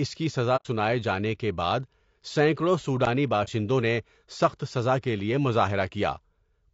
اس کی سزا سنائے جانے کے بعد، سینکڑوں سوڈانی باشندوں نے سخت سزا کے لیے مظاہرہ کیا،